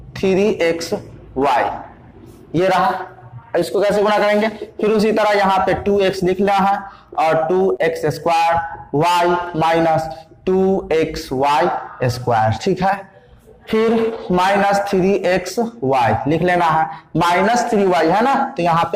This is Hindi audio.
थ्री एक्स वाई ये रहा इसको कैसे गुणा करेंगे फिर उसी तरह यहाँ पे 2x लिखना है और 2x X square Y minus two X Y square ठीक है फिर माइनस थ्री एक्स वाई लिख लेना है माइनस थ्री वाई है ना तो यहाँ पे